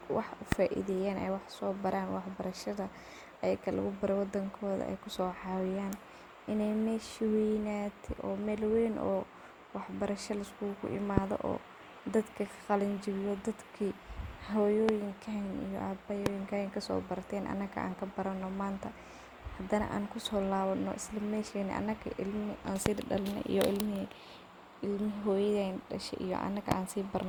wax sobaran oo wadankoda kosocawiyan oo meeshi ey hoyoyinkoda ey kasoqalinjiwiyen an anaga kasoqalinjiwina oo ilmihi ey sii dalen an wax sii barna.